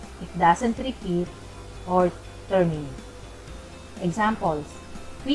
it doesn't repeat or Termini. Examples, we